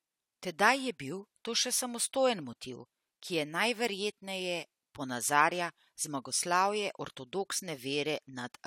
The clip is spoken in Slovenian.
Tedaj je bil to še samostojen motiv, ki je najverjetneje ponazarja zmagoslavje ortodoksne vere nad